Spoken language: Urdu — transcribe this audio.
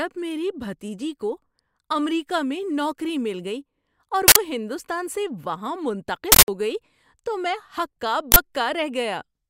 جب میری بھتیجی کو امریکہ میں نوکری مل گئی اور وہ ہندوستان سے وہاں منتقل ہو گئی تو میں ہکا بکا رہ گیا۔